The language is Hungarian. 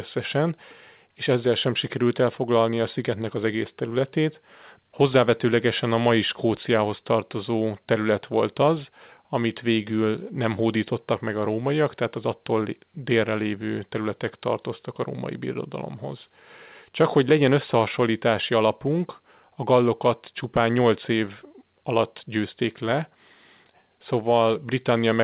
összesen, és ezzel sem sikerült elfoglalni a szigetnek az egész területét. Hozzávetőlegesen a mai Skóciához tartozó terület volt az, amit végül nem hódítottak meg a rómaiak, tehát az attól délre lévő területek tartoztak a római birodalomhoz. Csak hogy legyen összehasonlítási alapunk, a gallokat csupán 8 év alatt győzték le, Szóval Britannia